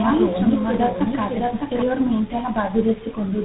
ali sono marroni ed attaccate posteriormente alla base del secondo